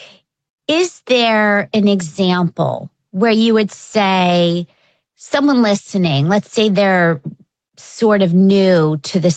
is there an example where you would say someone listening, let's say they're sort of new to the